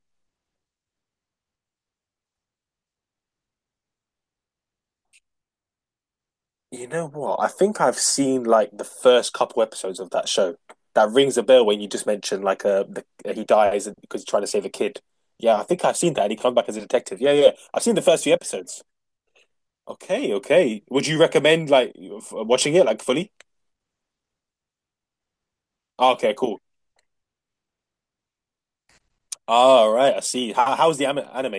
You know what? I think I've seen like the first couple episodes of that show. That rings a bell when you just mentioned like uh, the, uh, he dies because he's trying to save a kid. Yeah, I think I've seen that. And he comes back as a detective. Yeah, yeah. I've seen the first few episodes. Okay, okay. Would you recommend like f- watching it like fully? Ah, Okay, cool. All right, I see. How, how's the anime?